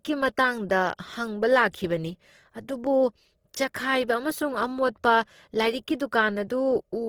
ꯑꯗꯨꯒꯤ ꯃꯇꯥꯡꯗ ꯍꯪꯕ ꯂꯥꯛꯈꯤꯕꯅꯤ ꯑꯗꯨꯕꯨ ꯆꯈꯥꯏꯕ ꯑꯃꯁꯨꯡ ꯑꯃꯣꯠꯄ ꯂꯥꯏꯔꯤꯛꯀꯤ ꯗꯨꯀꯥꯟ ꯑꯗꯨ